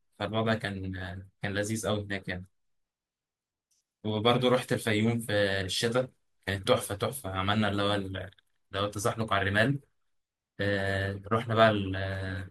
فالوضع كان كان لذيذ قوي هناك يعني وبرضو رحت الفيوم في الشتاء كانت تحفة تحفة عملنا اللي هو ال- اللي هو التزحلق على الرمال آه، رحنا بقى ال-